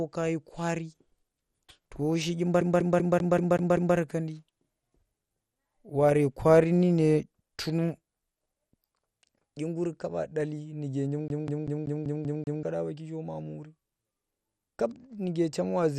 kayi kwaari to shi dyi barkandi waare kwari nu dyine dyegur kaaba dattli nuke kada baaki sho ma muuri kap nake chem wa